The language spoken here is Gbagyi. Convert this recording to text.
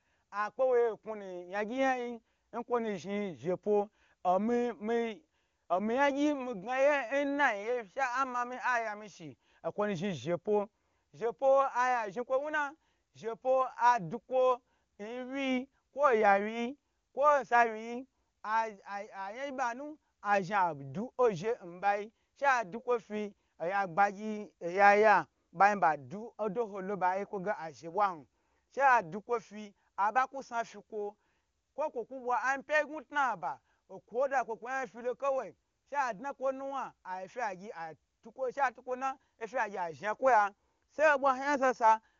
akpe wo ye nkunu yi nu yan gyi yan yi nkwo nu zhni shepwo omi mi omi yan gyi n mi ga ye nnayiye she a mami ayami shi dkwo nu zhni zhe pwo zhe pwo ayi a zhni kwo wu na zhe pwo adu kwo nwi kwo n yawi yi kwon sawi yi a a ya yi ba nu azhni adu ozhe n bayi she adukwo fi oya gbayi oyi aya ben ba du oda ho lo ayi kwa ge azhe bwa hn she a du kwofi abaku sna fi kwo kwo ku bwa ayin pye yi ngnu kpa ba ofwa da kwo kwo yan filo kowaye she a dna kwo nu wan ofre gyi a zha kwo ya she ho bwa ho ya kwo sa